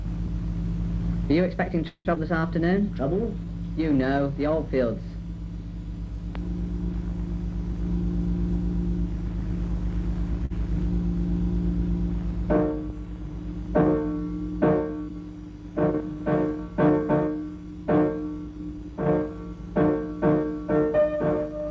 Are you expecting trouble this afternoon? Trouble? You know, the Oldfields.